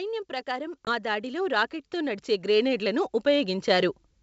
సైన్యం ప్రకారం, ఆ దాడిలో రాకెట్తో నడిచే గ్రెనేడ్లను ఉపయోగించారు.